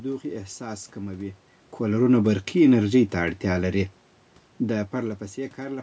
تودوخې احساس کموي. کولرونه برقي انرژي ته اړتیا لري. د پرله‌پسې کار